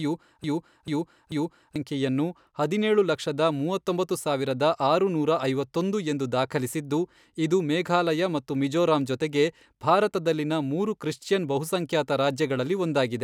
ಜನಸಂಖ್ಯೆಯನ್ನು ಹದಿನೇಳು ಲಕ್ಷದ, ಮೂವತ್ತೊಂಬತ್ತು ಸಾವಿರದ ಆರುನೂರ ಐವತ್ತೊಂದು, ಎಂದು ದಾಖಲಿಸಿದ್ದು, ಇದು ಮೇಘಾಲಯ ಮತ್ತು ಮಿಜೋರಾಂ ಜೊತೆಗೆ ಭಾರತದಲ್ಲಿನ ಮೂರು ಕ್ರಿಶ್ಚಿಯನ್ ಬಹುಸಂಖ್ಯಾತ ರಾಜ್ಯಗಳಲ್ಲಿ ಒಂದಾಗಿದೆ.